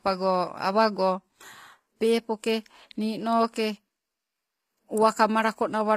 awago peppoke ninoke uwakama